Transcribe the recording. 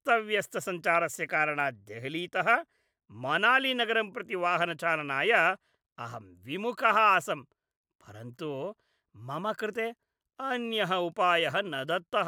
अस्तव्यस्तसञ्चारस्य कारणात् देहलीतः मनालीनगरं प्रति वाहनचालनाय अहं विमुखः आसं परन्तु मम कृते अन्यः उपायः न दत्तः।